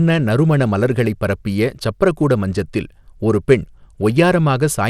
நறுமண மலர்களைப் பரப்பிய சப்ரகூட மஞ்சத்தில் ஒரு பெண் ஒய்யாரமாக